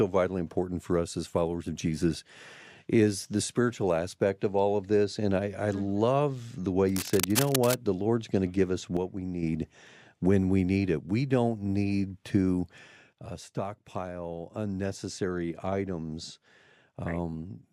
so vitally important for us as followers of Jesus, is the spiritual aspect of all of this. And I, I mm-hmm. love the way you said, you know what? The Lord's going to give us what we need when we need it. We don't need to uh, stockpile unnecessary items um, right.